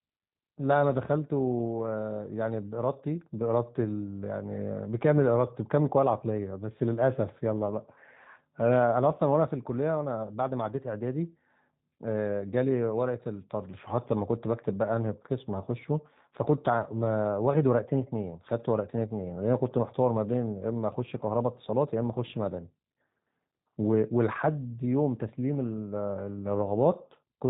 لا أنا دخلته آه، يعني بإرادتي بإرادة ال... يعني بكامل إرادتي بكامل قواي العقلية بس للأسف يلا بقى انا انا اصلا وانا في الكليه وانا بعد ما عديت اعدادي آه، جالي ورقه الترشيحات لما كنت بكتب بقى انهي قسم هخشه فكنت ع- ما- واخد ورقتين اتنين خدت ورقتين اتنين لان انا كنت محتار ما بين يا اما اخش كهرباء اتصالات يا اما اخش مدني و- ولحد يوم تسليم ال- الرغبات